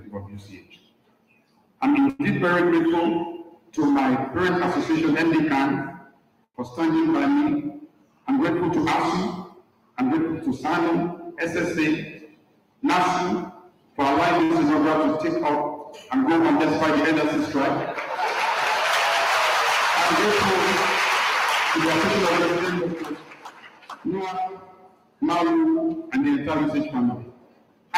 of UCH. I'm indeed very grateful to my parent association, MDCAN, for standing by me. I'm grateful to ASUU, I'm grateful to SSANU, SSA, NASU for allowing Mrs. Ogra to take up and go and justify the NSC strike. I'm grateful to the official of the Noah, Malu, and the entire research panel.